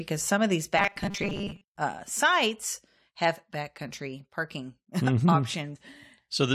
because some of these backcountry uh, sites have backcountry parking mm-hmm. options. So